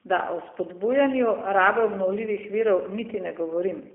Da o spodbujanju rabe obnovljivih virov niti ne govorim.